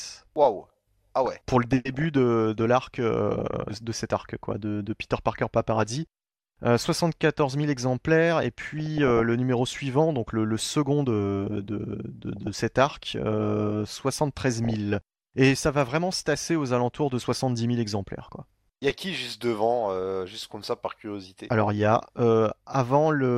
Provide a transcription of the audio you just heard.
Waouh ah Pour le début de, l'arc, euh, de cet arc, de, Peter Parker Paparazzi. 74 euh, 000 exemplaires, et puis euh, le numéro suivant, donc le, second de, cet arc, 73 000. Et ça va vraiment se tasser aux alentours de 70 000 exemplaires, quoi. Il y a qui juste devant, juste comme ça par curiosité Alors il y a avant